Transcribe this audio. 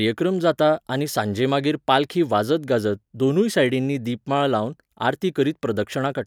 कार्यक्रम जाता आनी सांजे मागीर पालखी वाजत गाजत, दोनूय सायडिंनी दिपमाळ लावन, आरती करीत प्रदक्षणा काडटा.